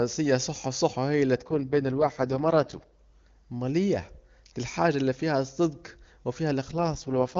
الرومانسية الصح الي هتكون بين الواحد ومرته اومال ايه، دي الحاجة الي فيها الصدج وفيها الاخلاص